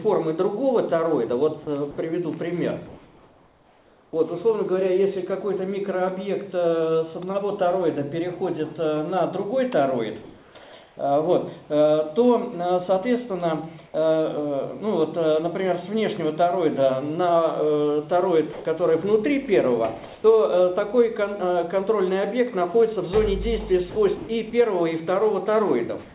формы другого тороида, вот приведу пример – вот, условно говоря, если какой-то микрообъект э, с одного тороида переходит э, на другой тороид, э, вот, то, соответственно, ну вот, например, с внешнего тороида на тороид, который внутри первого, то такой контрольный объект находится в зоне действия свойств и первого, и второго тороидов.